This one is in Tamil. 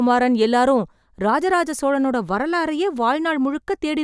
எல்லாரும் ராஜ ராஜ சோழனோட வரலாறயே வாழ்நாள் முழுக்க